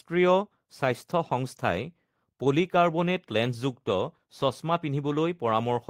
ৰাষ্ট্ৰীয় স্বাস্থ্য সংস্থাই পলিকাৰ্বনেট লেন্সযুক্ত চছমা পিন্ধিবলৈ পৰামৰ্শ